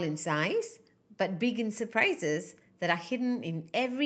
in size but big in surprises that are in every